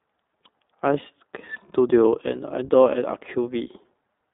Istudio Adore and Acuvue